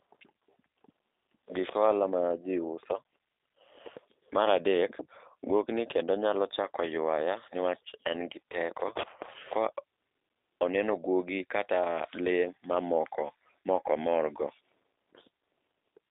gik ohala ma ji uso. Mar adek, guogni kendo nyalo chako ywaya ne wach en gi teko ka oneno guogi kata lee mamoko mokomorgo.